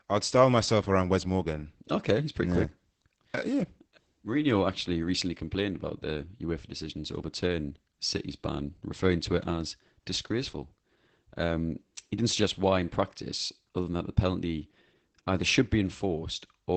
I'd style myself around Wes Morgan. Okay, he's pretty yeah. quick. Uh, yeah. Mourinho actually recently complained about the UEFA decision to overturn City's ban, referring to it as disgraceful. Um, he didn't suggest why in practice, other than that the penalty either should be enforced or